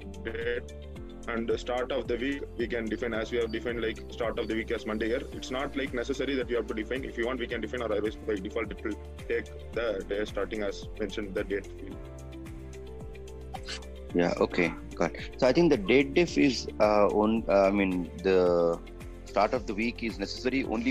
date, and start of the week we can define as we have defined like start of the week as Monday here. It's not like necessary that you have to define. If you want, we can define our otherwise by default it will take the day starting as mentioned the date field. Yeah. Okay. Got. It. So I think the date diff is uh, on. Uh, I mean the start of the week is necessary only